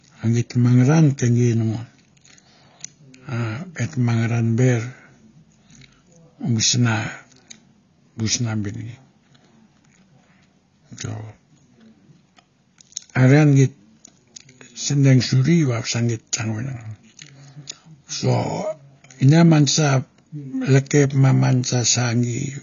A gi ta mangaran ke gei inamon, a eta mangaran buer misna busna benengeu, so are an geit si deng suri vav sa geit tsang venengan. So ine man sar lekep ma man sa sa gi